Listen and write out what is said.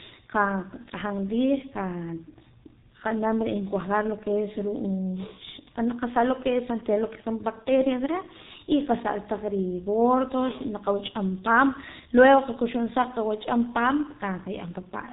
qatz'ajaam riij qanam cuajar lo que es la qasamla reh lo que la bacterias reh y qasala kotaq ri gordos niqawach'am paam luego qakuxumsaam qawach'aam paam qa ye'eem qa pan